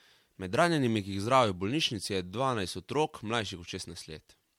Med ranjenimi, ki jih zdravijo v bolnišnici, je dvanajst otrok, mlajših od šestnajst let.